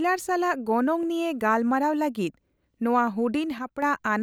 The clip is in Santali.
ᱥᱟᱞᱟᱜ ᱜᱚᱱᱚᱝ ᱱᱤᱭᱟᱹ ᱜᱟᱞᱢᱟᱨᱟᱣ ᱞᱟᱹᱜᱤᱫ ᱱᱚᱣᱟ ᱦᱩᱰᱤᱧ ᱦᱟᱯᱲᱟᱜ ᱟᱱᱟᱴ